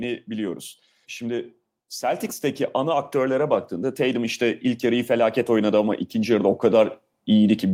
biliyoruz. Şimdi Celtics'teki ana aktörlere baktığında Tatum işte ilk yarıyı felaket oynadı ama ikinci yarıda o kadar iyiydi ki bir